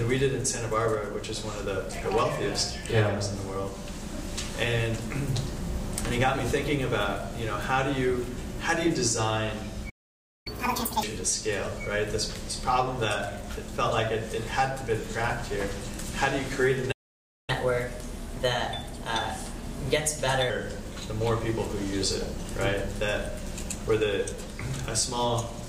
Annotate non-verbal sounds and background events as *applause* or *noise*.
we did in Santa Barbara, which is one of the, the wealthiest yeah. in the world. And *clears throat* and it got me thinking about you know how do you how do you design public transportation to scale, right? This, this problem that it felt like it, it had to be cracked here. How do you create a network that uh, gets better the more people who use it, right? That where the a small